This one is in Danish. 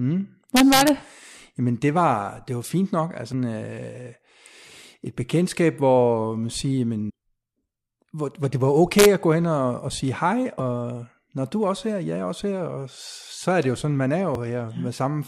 Mm. Hvordan var det? Jamen, det var, det var fint nok. Altså, sådan øh, et bekendtskab, hvor man siger, men hvor, hvor det var okay at gå hen og, og sige hej, mm. og mm. når du er også her, jeg er også her, og så er det jo sådan, man er jo her ja. med samme